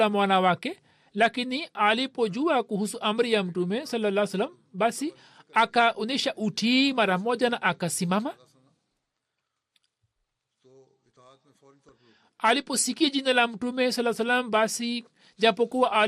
la mwana wake lakini alipojua kuhusu amri ya mtume salaa salam basi akaonyesha utii mara moja na akasimama aliposikia jina la mtume saa salam basi japokuwa